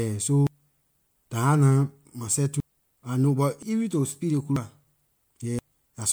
so dah how nah my seh too I know buh you even to speak ley koloquoi yeah dah